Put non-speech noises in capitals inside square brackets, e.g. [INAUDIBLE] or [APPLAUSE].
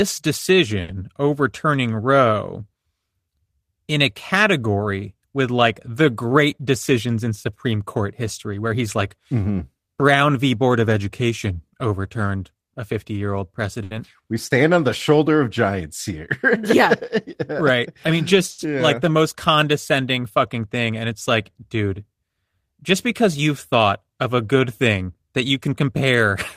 decision overturning Roe in a category with like the great decisions in Supreme Court history, where he's like mm-hmm. Brown v. Board of Education overturned a 50 year old precedent. We stand on the shoulder of giants here. [LAUGHS] yeah. yeah. [LAUGHS] Right. I mean, just yeah. like the most condescending fucking thing. And it's like, dude, just because you've thought of a good thing that you can compare